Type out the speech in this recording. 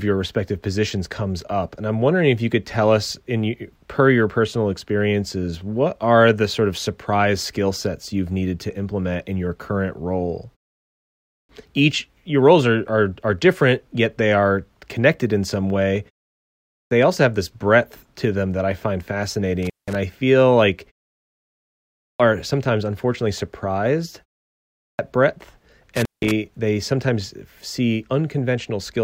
your respective positions comes up and i'm wondering if you could tell us in per your personal experiences what are the sort of surprise skill sets you've needed to implement in your current role each your roles are, are are different yet they are connected in some way they also have this breadth to them that i find fascinating i feel like are sometimes unfortunately surprised that breadth they they sometimes see unconventional skill